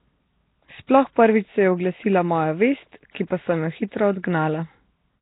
Sploh prvič se je oglasila moja vest, ki pa sem jo hitro odgnala.